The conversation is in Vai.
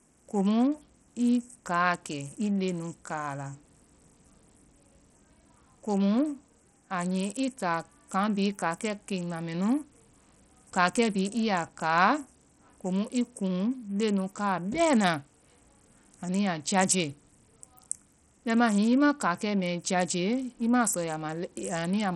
komu ii kaakɛ, ii leŋnu kaa la. Komu a nyii ii ta kaŋ bi, kaakɛ keŋna mɛnu. Kaakɛ bi ii ya kaa, komu ii kuŋ leŋnu kaa bɛna. Anu ya jaje. Bɛma hiŋi ii ma kaakɛ mɛ jaje, ii ma sɔ a ya ma-anu ya